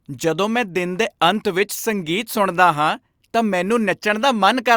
ਜਦੋਂ ਮੈਂ ਦਿਨ ਦੇ ਅੰਤ ਵਿੱਚ ਸੰਗੀਤ ਸੁਣਦਾ ਹਾਂ ਤਾਂ ਮੈਨੂੰ ਨੱਚਣ ਦਾ ਮਨ